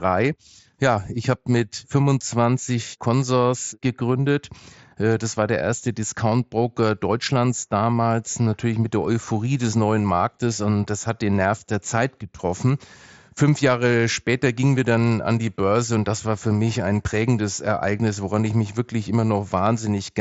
drei. Ja, ich habe mit 25 Consors gegründet. Äh, das war der erste Discount-Broker Deutschlands damals, natürlich mit der Euphorie des neuen Marktes und das hat den Nerv der Zeit getroffen. Fünf Jahre später gingen wir dann an die Börse und das war für mich ein prägendes Ereignis, woran ich mich wirklich immer noch wahnsinnig